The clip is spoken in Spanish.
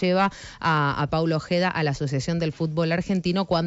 lleva a, a Paula Ojeda a la asociación del Fútbol Argentino cuando